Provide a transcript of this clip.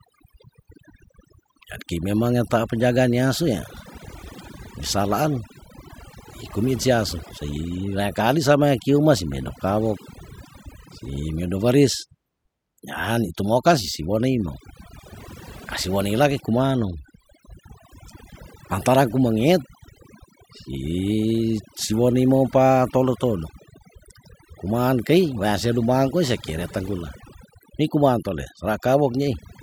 ya ki memangeta penjagaan ni asu yah wisa laan hiku miin si asu sei laengkali sameiki umah simedok kao simedok weris yah nitu mookan sisi moneimo kasi woni lagi kumanong antara kumenget si- si woni moopa tolu tolu kumaan kei wease luma angko sekeret tenggula ni kuma antole serakwoknyei